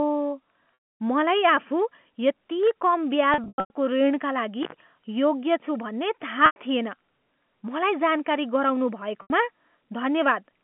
मलाई आफू यति कम ब्याज दरको ऋणका लागि योग्य छु भन्ने थाहा थिएन। मलाई जानकारी गराउनुभएकोमा धन्यवाद,